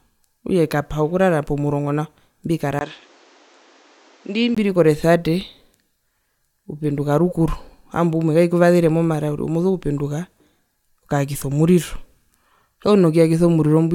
okutja ekapaha okurara pomurongo nao tjimbikarara. Indi tjimbiri koresevate upenduka rukuru o hambouwe kaikuvasere momara uriri moso kupenduka okaakisa omuriro, tjiwazu nokuyakisa omuriro